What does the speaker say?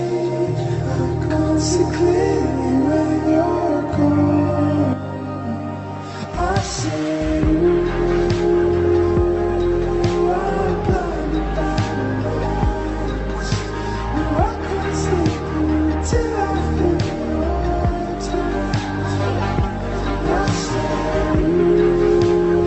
I can't see clearly when you're gone. I see.